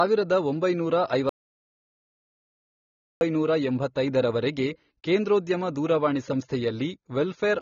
ಸಾವಿರದ ಒಂಬೈನೂರ ಒಂಬೈನೂರ ಎಂಬತ್ತೈದರವರೆಗೆ ಕೆಂದ್ರೋದ್ಯಮ ದೂರವಾಣಿ ಸಂಸ್ಥೆಯಲ್ಲಿ ವೆಲ್ಫೇರ್